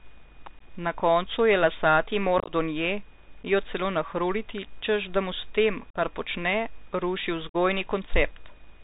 Na koncu je Lasati moral do nje, jo celo nahruliti, češ da mu s tem, kar počne, ruši vzgojni koncept.